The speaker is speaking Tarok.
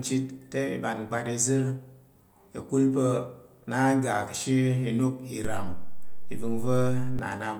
chit te i ɓan ngbar izər ka̱kul pa̱ na iga ka̱she inok iram i vəng va̱ na na